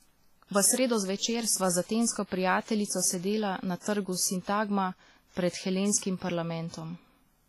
V sredo zvečer sva z atensko prijateljico sedela na trgu Sintagma pred helenskim parlamentom.